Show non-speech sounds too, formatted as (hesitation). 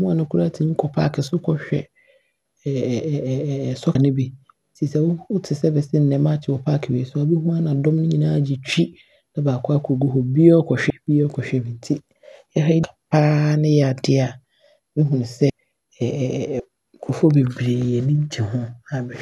no koraa tumi kɔ paake so kɔhwɛ (hesitation) Soccer no bi. Nti sɛ wo te sɛ bɛse nnɛ March wɔ paake wei so a, wobɛhu aa na dɔm he nyinaa agye twi na baakɔ aakɔgu hɔ, biaa ɔɔkɔhwɛ biaa ɔɔkɔhwɛ bi. Nti yɛha Soccer paa ne yɛ Sports a mehunu sɛ (hesitation) nkuromfoɔ beberee aano gye ho a bɛhwɛ.